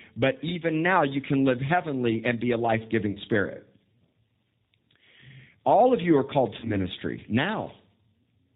but even now you can live heavenly and be a life giving spirit. All of you are called to ministry now.